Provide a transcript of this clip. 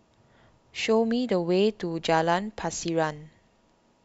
show me the way to Jalan Pasiran